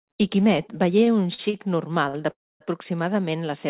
I Quimet veié un xic normal d'aproximadament la